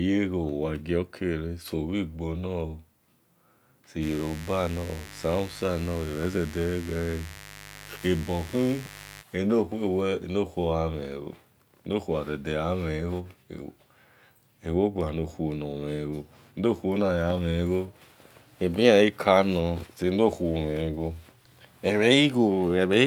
eye gho owa egio ke re-so-obhi igbo no ooo si yoruba nar oo si hausa no oo ebhe zede yegho he ebokhin eno khuo gha mhen igho ebiyan gikano se-eno khuo mhen igho ebha